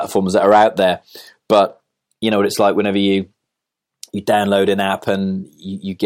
platforms that are out there. But you know what it's like whenever you you download an app and you, you get